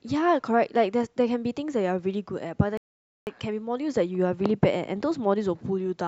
ya correct like there there can be things like you are really good at but there can be modules you are really bad at and those modules will pull you